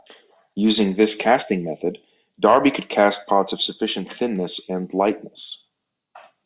Using this casting method Darby could cast pots of sufficient thinness and lightness.